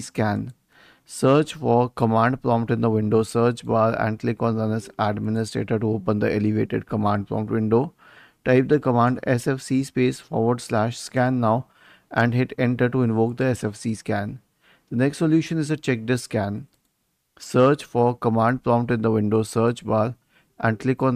scan. Search for command prompt in the Windows search bar and click on run as administrator to open the elevated command prompt window. Type the command sfc space forward slash scan now and hit enter to invoke the SFC scan. The next solution is a check disk scan. Search for command prompt in the Windows search bar and click on